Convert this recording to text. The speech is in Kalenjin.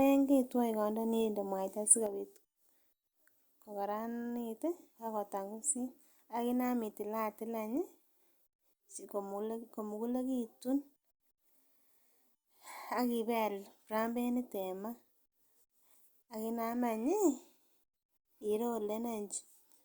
ye keitwoo igondonii inde mwaita sikobit kokaranit ih akotangusit akinam itilatil any ih komugulekitun akibel brambenit en ma akinam any ih